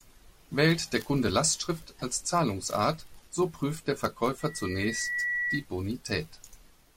Wählt der Kunde Lastschrift als Zahlungsart, so prüft der Verkäufer zunächst die Bonität.